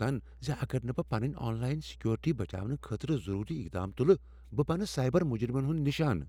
زِ اگر نہٕ بہٕ پنٕنۍ آن لائن سیکیورٹی بچاونہٕ خٲطرٕ ضروری اقدام تُلہٕ، بہٕ بنہٕ سائبر مجرمن ہنُد نشانہ۔